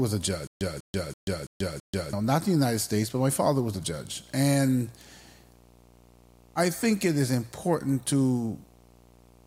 was a judge know not the United States, but my father was a judge, and I think it is important to